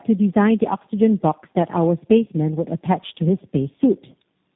to design the oxygen box that our spaceman would attach to his space suit